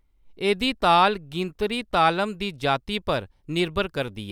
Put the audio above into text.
एह्‌‌‌दी ताल गिनतरी तालम दी जाति पर निर्भर करदी